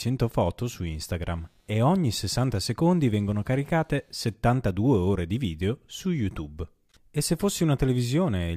foto su Instagram e ogni 60 secondi vengono caricate 72 ore di video su YouTube. E se fossi una televisione e